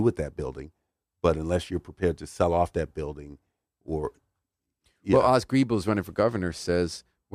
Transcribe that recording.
with that building. But unless you're prepared to sell off that building, or well, Oz Griebel is running for governor says we're